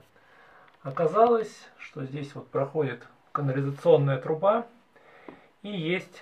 Оказалось, что здесь вот проходит канализационная труба и есть